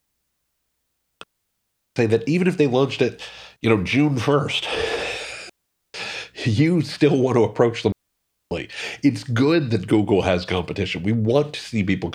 say that even if they launched it, you know, June 1st, you still want to approach them It's good that Google has competition. We want to see people